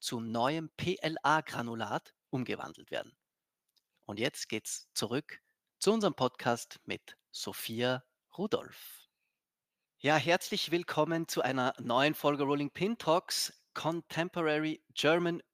zu neuem PLA-Granulat umgewandelt werden. Und jetzt geht's zurück zu unserem Podcast mit Sophia Rudolph. Ja, herzlich willkommen zu einer neuen Folge Rolling Pin Talks Contemporary German